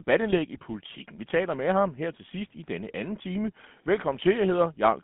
debatindlæg i Politiken. Vi taler med ham her til sidst i denne anden time. Velkommen til, jeg hedder Jarl